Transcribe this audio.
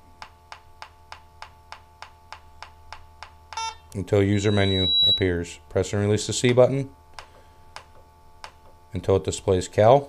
until user menu appears. Press and release the C button until it displays Cal.